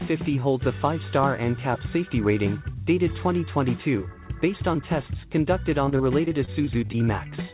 holds a 5-star ANCAP safety rating, dated 2022, based on tests conducted on the related Isuzu D-Max.